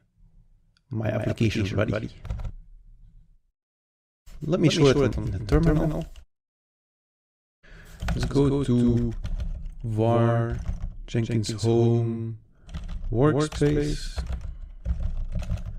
my application ready. Let me show it on, in the terminal. Let's go to var jenkins home workspace